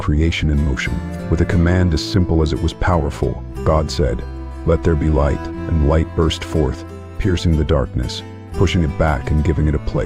creation in motion. With a command as simple as it was powerful, God said, Let there be light, and light burst forth, piercing the darkness, pushing it back and giving it a place.